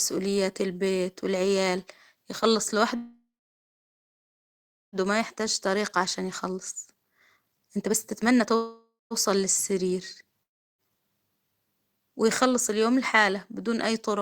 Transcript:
ومسؤوليات البيت والعيال يخلص لوحده ما يحتاج طريق عشان يخلص، إنت بس تتمنى توصل للسرير، ويخلص اليوم لحاله بدون أي